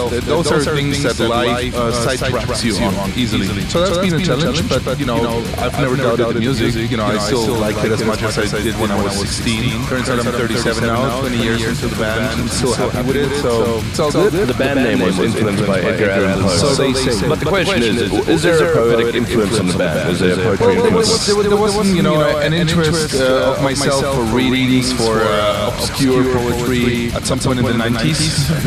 Uh, those are things that life uh, sidetracks you on easily. So that's been a challenge. But you know, I've never doubted the music. You know, I still like it as much as I did when I was 16. Turns out I'm 37 now, 20 years into the band, and still happy with it. So it's all good. The band name was influenced by Edgar Allan Poe. So they say. But the question is, is there a poetic influence on the band? Is there poetry well, there Was, there, was, there wasn't, you know, an interest uh, of myself for readings, for uh, obscure poetry at some point in the 90s